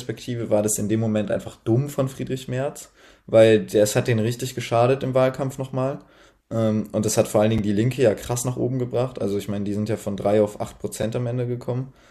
Perspektive war das in dem Moment einfach dumm von Friedrich Merz, weil der- es hat den richtig geschadet im Wahlkampf nochmal. Ähm, und das hat vor allen Dingen die Linke ja krass nach oben gebracht. Also ich meine, die sind ja von 3 auf 8 Prozent am Ende gekommen.